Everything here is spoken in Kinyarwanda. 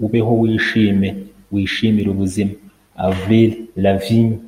ubeho, wishime, wishimire ubuzima. - avril lavigne